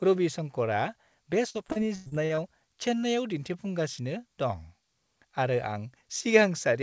रवि शंकरआ बे सप्तानि जोबनायाव चेन्नाईआव दिन्थिफुंगासिनो दं आरो आं सिगां